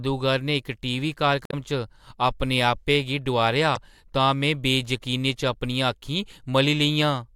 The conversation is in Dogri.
जादूगर ने इक टीवी कार्यक्रम च अपने आपै गी डुआरेआ तां में बेजकीनी च अपनियां अक्खीं मली लेइयां।